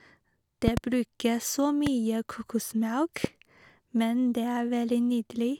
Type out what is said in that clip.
Det bruker så mye kokosmelk, men det er veldig nydelig.